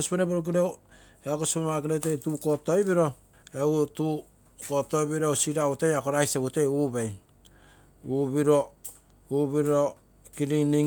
egu kotoipiro sisiraugu ako rice toi upei, upiro, upiro, kilining